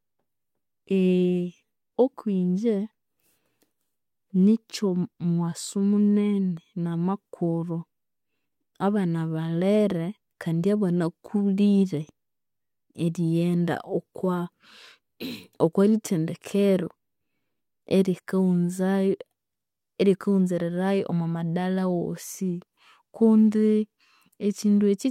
Okwinje, nikyomughasu munene namakuru, abana balere kandi abanakulire erighenda okwa okwalithendekeru erikaghunze erikaghunzererayu omwamadara wosi kundi ekyindu ekyi